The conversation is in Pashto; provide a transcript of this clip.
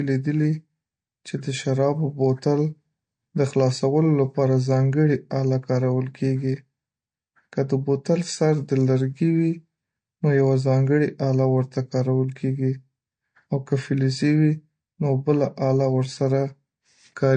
لیدلي چې د شرابو بوتل د خلاصولو لپاره ځانګړې اله کارول کېږي. که د بوتل سر د لرګي وي نو یوه ځانګړې اله ورته کارول کېږي، او که فلزي وي نو بله اله ورسره